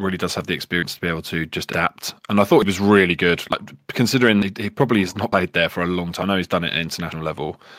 really does have the experience to be able to just adapt. And I thought was really good, like considering he probably has not played there for a long time. I know he's done it at international level,